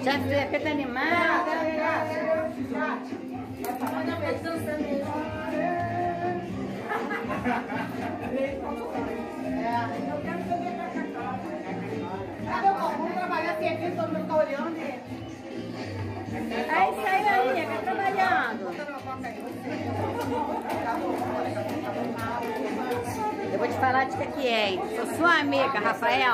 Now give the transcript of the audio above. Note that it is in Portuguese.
Já fica animado? Manda Tá dança Eu quero saber pra cá. Cadê o corpo? Trabalhar aqui, todo mundo tá olhando. É isso aí, amiga, trabalhando. Eu vou te falar de que é, hein? Sou sua amiga, Rafael.